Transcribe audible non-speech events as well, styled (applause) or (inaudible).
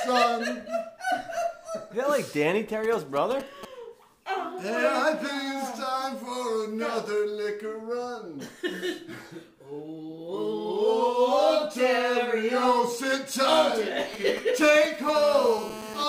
sun. Is that like Danny Terrio's brother? Oh, and I think it's time for another liquor run. oh, (laughs) Ontario. Ontario tight. Take hold,